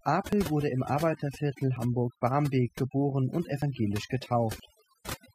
Apel wurde im Arbeiterviertel Hamburg-Barmbek geboren und evangelisch getauft.